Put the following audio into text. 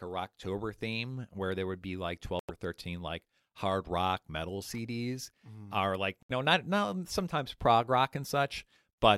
a rocktober theme where there would be like 12 or 13 like hard rock metal cds mm. Mm-hmm. or like know not not sometimes prog rock and such but